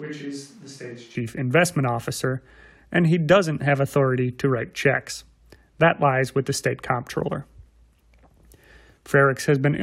which is the state's chief investment officer, and he doesn't have authority to write checks. That lies with the state comptroller. Frerichs has been